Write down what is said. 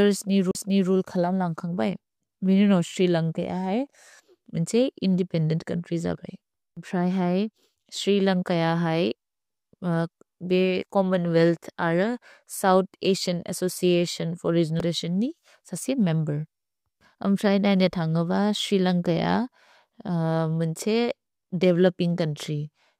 नि रुल् खलम् लन्ग्खन्ग् बै। मिनिनो स्रि लन्क अ है, मिन्छे इन्देपेन्देन्त् चोउन्त्रिएस् अ बै। अम्प्रए है, स्रि लन्क अ है, बे छोम्मोन्वेअल्थ् अर South Asian Association for Regional Cooperation नि ससि मेम्बेर्। अम्प्रए नन्य थन्गव स्रि लन्क अ, मिन्छे देवेलोपिन्ग् चोउन्त्र्य्।